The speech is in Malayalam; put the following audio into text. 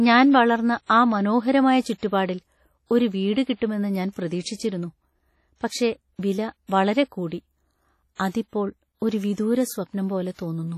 ഞാൻ വളർന്ന ആ മനോഹരമായ ചുറ്റുപാടിൽ ഒരു വീട് കിട്ടുമെന്ന് ഞാൻ പ്രതീക്ഷിച്ചിരുന്നു, പക്ഷേ വില വളരെ കൂടി , അത് ഇപ്പോൾ ഒരു വിദൂര സ്വപ്നം പോലെ തോന്നുന്നു.